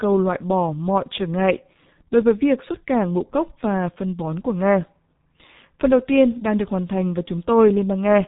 cầu loại bỏ mọi trở ngại đối với việc xuất cảng ngũ cốc và phân bón của Nga. Phần đầu tiên đang được hoàn thành và chúng tôi, Liên bang Nga,